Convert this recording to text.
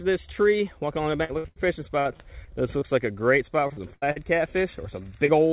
this tree, walking along the bank looking for fishing spots. This looks like a great spot for some flathead catfish or some big old